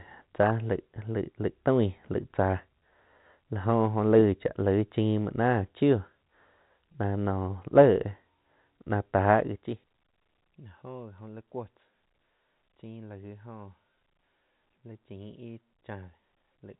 tzáh lai toig laig cháh la jo oh laig cháh laig chimm muo náh chiu ná nho leh náh táh gi chii la jo ji oh li cuo tzáh chiin laig jóh li chiin íh cháh laig